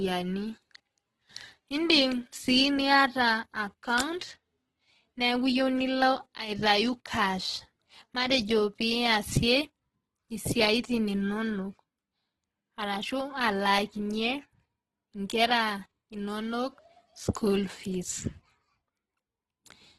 iropiyiani. idim sii niata account neeku iyieu nilo aitayu cash matejo pee iyarie isiatin inonok. arashu alaakinye nkera inonok school fees